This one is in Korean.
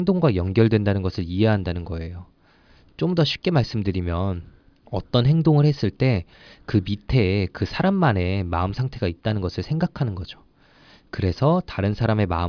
행동과 연결된다는 것을 이해한다는 거예요. 좀 더 쉽게 말씀드리면 어떤 행동을 했을 때 그 밑에 그 사람만의 마음 상태가 있다는 것을 생각하는 거죠. 그래서 다른 사람의 마음을